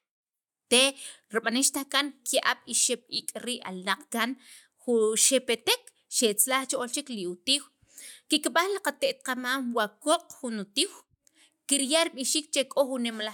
te rib'anixtaj kaan ki'ab' ixeb' iik' alnaq kan u xepetek xe tzalaj cha ool li utiiw kikb'aj qate't qamam wa koq' jun utiiw kirya' rib'ixiik che k'o jun nemalaj